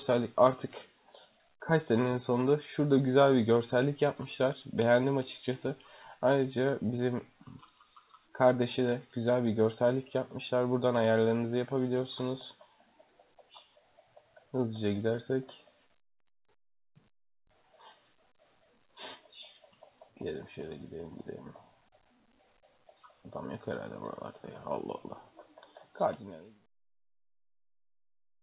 görsellik artık kaç senenin sonunda şurada güzel bir görsellik yapmışlar. Beğendim açıkçası. Ayrıca bizim kardeşi de güzel bir görsellik yapmışlar. Buradan ayarlarınızı yapabiliyorsunuz. Hızlıca gidersek Gidelim şöyle gidelim gidelim. Adam yok herhalde buralarda ya. Allah Allah. Kardinal'e gidelim. Şurada iç adımızı